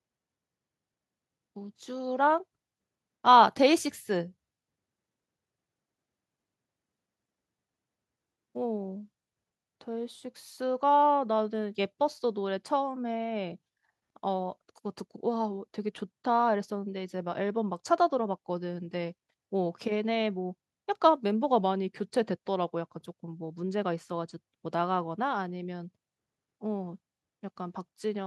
우즈랑 아 데이식스. 어 데이식스가 나는 예뻤어 노래 처음에 어, 그거 듣고, 와, 뭐 되게 좋다. 이랬었는데, 이제 막 앨범 막 찾아 들어봤거든. 근데, 뭐, 걔네 뭐, 약간 멤버가 많이 교체됐더라고. 약간 조금 뭐, 문제가 있어가지고 뭐 나가거나 아니면, 어, 약간 박진영이